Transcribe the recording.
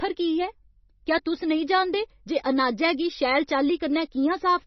की ऐ? क्या तुस नेईं जानदे जे अनाजै गी शैल चाल्ली कन्नै कि'यां साफ